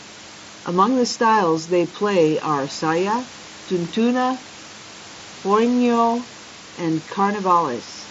Among the styles they play are Saya, tuntuna, huayno, and carnavales.